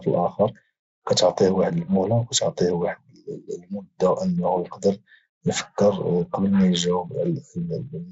الاخر كتعطيه واحد المهله وكاتعطي واحد المده انه يفكر قبل ما يجاوب على